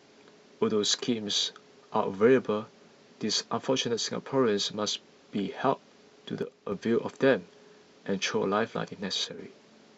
although schemes are available these unfortunate Singaporeans must be helped to the avail of them and thrown a lifeline if necessary